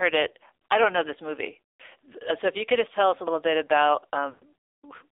heard it, I don't know this movie. Uh, so, if you could just tell us a little bit about um,